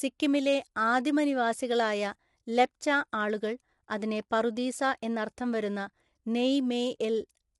സിക്കിമിലെ ആദിമ നിവാസികളായ ലെപ്ച ആളുകൾ അതിനെ പറുദീസ എന്നർത്ഥം വരുന്ന നെയ് മേ എൽ